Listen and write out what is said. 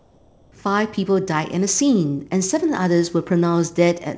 five people died at the scene and seven others were pronounced dead at